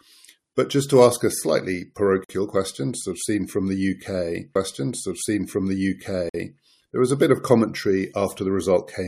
But just to ask a slightly parochial question, sort of seen from the UK, there was a bit of commentary after the result came